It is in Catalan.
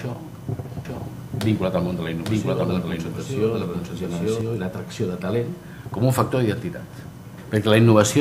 això vinculat al món de la innovació, de la concentració, de la generació i l'atracció de talent com un factor d'identitat. Perquè la innovació